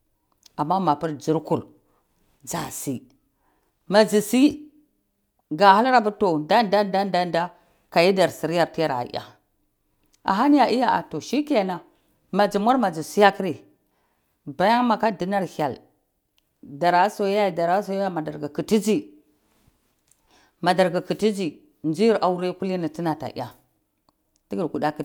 amamapir dirku dzagi madzisi ga hanar apir ndah ndah ndah kayidar sir yar tiyarada ya ahaniya iya toh shikenan madzi mur madzi siyakiri baname aka dinar hyel dara soyaya dara soyaya ma dar dza kitidzi nzir aure kulini tida raya tigir kuda